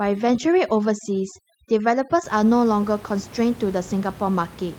by venturing overseas developers are no longer constrained to the Singapore market